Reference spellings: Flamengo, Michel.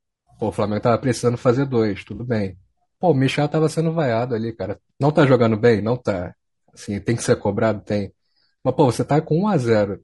pô, o Flamengo tava precisando fazer dois, tudo bem. Pô, o Michel tava sendo vaiado ali, cara. Não tá jogando bem? Não tá. Assim, tem que ser cobrado? Tem. Mas, pô, você tá com um a zero